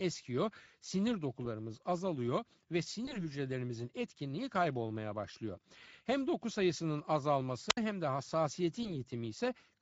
eskiyor, sinir dokularımız azalıyor ve sinir hücrelerimiz merkezin etkinliği kaybolmaya başlıyor. Hem doku sayısının azalması hem de hassasiyetin yitimi ise